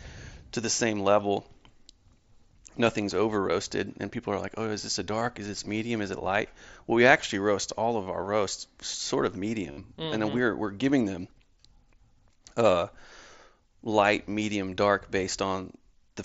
to the same level, nothing's over roasted, and people are like, "Oh, is this a dark? Is this medium? Is it light?" Well, we actually roast all of our roasts sort of medium, mm-hmm. and then mm-hmm. we're we're giving them uh, light, medium, dark based on the